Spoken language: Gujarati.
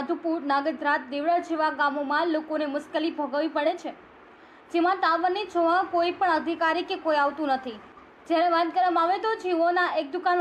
માધુપુર નાગદરાત દેવડા જેવા ગામોમાં લોકોને મુશ્કેલી ભોગવવી પડે છે જેમાં ટાવરની જોવા કોઈ પણ અધિકારી કે કોઈ આવતું નથી જ્યારે વાત કરવામાં આવે તો જીઓના એક દુકાનવાળા